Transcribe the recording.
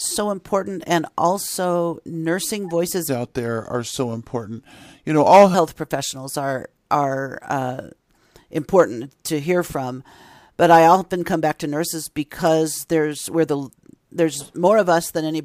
so important and also nursing voices out there are so important you know all health professionals are are uh, important to hear from. But I often come back to nurses because there's where the there's more of us than anybody